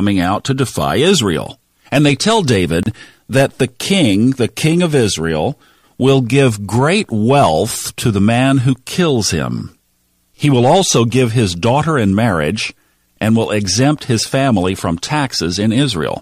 out to defy Israel? And they tell David that the king, the king of Israel, will give great wealth to the man who kills him. He will also give his daughter in marriage and will exempt his family from taxes in Israel.